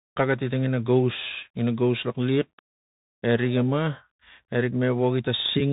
xakati tangina gaus ngina gaus laxliax erikima erikima wogi tang singa